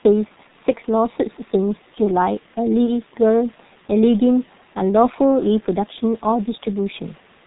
faced six lawsuits since July allege alleging unlawful reproduction or distribution